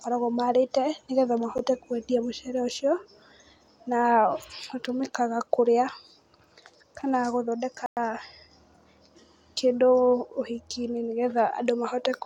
makoragwo marĩte nĩguo mũndũ ahote kwendia na ũtũmĩkaga kũrĩa kana gũthondeka kĩndũ ũhiki-inĩ nĩguo andũ mahote